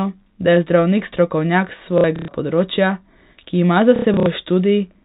da je zdravnik strokovnjak s svojega področja, ki ima za seboj študij